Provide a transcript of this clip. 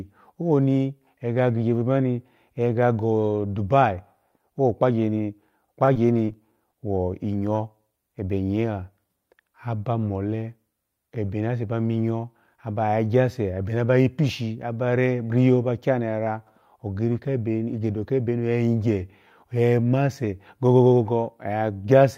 owoni aya gege ya gigyehe vebe mani ya go dubayi, okpa gyeni kpagyeni winyawo ebe nyela aba mole ebe nasu bamiyo aba agyase, ebe na ba pishi abariyo bakyanu ya va ogo edo ke beni oya masu go go go oya gyase